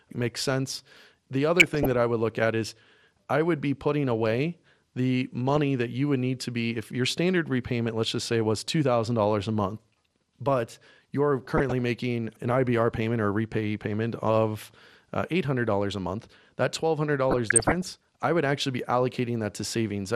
makes sense. The other thing that I would look at is I would be putting away the money that you would need to be if your standard repayment let's just say was $2,000 a month, but you're currently making an IBR payment or REPAYE payment of uh, $800 a month, that $1,200 difference, I would actually be allocating that to savings. I